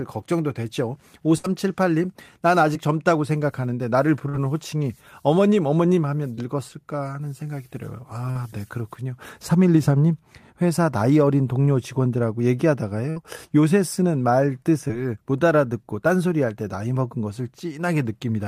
걱정도 되죠. 5378님, 난 아직 젊다고 생각하는데 나를 부르는 호칭이 어머님 어머님 하면 늙었을까 하는 생각이 들어요. 아, 네 그렇군요. 3123님, 회사 나이 어린 동료 직원들하고 얘기하다가요. 요새 쓰는 말 뜻을 못 알아듣고 딴소리할 때 나이 먹은 것을 진하게 느낍니다.